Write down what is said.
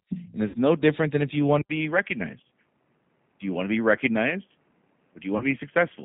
And it's no different than if you want to be recognized. Do you want to be recognized or do you want to be successful?